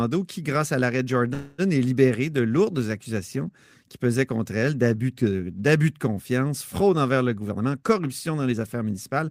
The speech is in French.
qui, grâce à l'arrêt Jordan, est libérée de lourdes accusations qui pesaient contre elle d'abus de, de confiance, fraude envers le gouvernement, corruption dans les affaires municipales.